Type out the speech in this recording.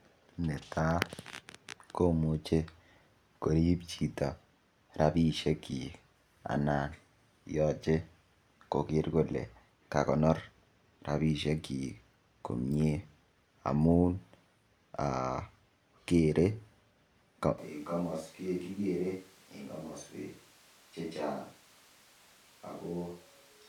Netai komuchei korip chito ropishek chi anan yoche koker kole kakonor ropishek chi komie amun kikere eng komoswek che chang ako